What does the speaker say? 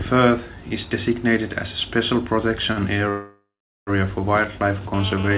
firth is designated as a Special Protection Area for wildlife conservation purposes.